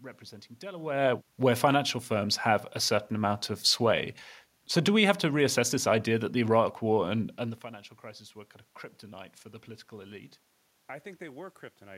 representing Delaware, where financial firms have a certain amount of sway. So, do we have to reassess this idea that the Iraq War and, and the financial crisis were kind of kryptonite for the political elite? I think they were kryptonite